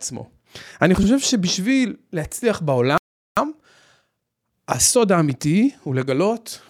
עצמו. אני חושב שבשביל להצליח בעולם, הסוד האמיתי הוא לגלות